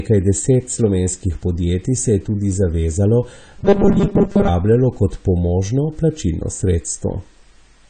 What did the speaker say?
Nekaj deset slovenskih podjetij se je tudi zavezalo, da bo lipe uporabljalo kot pomožno plačilno sredstvo.